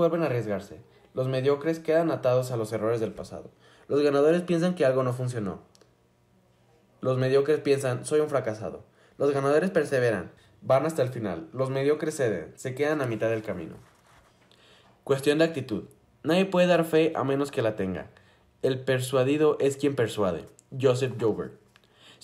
vuelven a arriesgarse, los mediocres quedan atados a los errores del pasado. Los ganadores piensan que algo no funcionó. Los mediocres piensan, soy un fracasado. Los ganadores perseveran, van hasta el final. Los mediocres ceden, se quedan a mitad del camino. Cuestión de actitud. Nadie puede dar fe a menos que la tenga. El persuadido es quien persuade. Joseph Joubert.